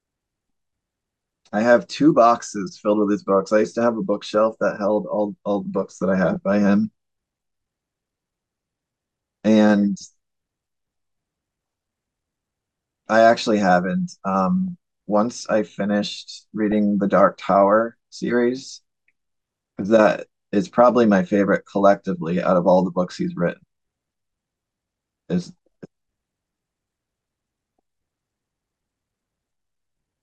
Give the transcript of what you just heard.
I have two boxes filled with his books. I used to have a bookshelf that held all all the books that I had by him, and I actually haven't. Um, once I finished reading the Dark Tower series, that is probably my favorite collectively out of all the books he's written. Is